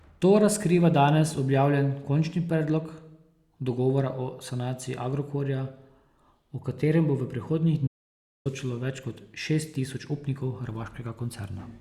To razkriva danes objavljen končni predlog dogovora o sanaciji Agrokorja, o katerem bo v prihodnjih odločalo več kot šest tisoč upnikov hrvaškega koncerna.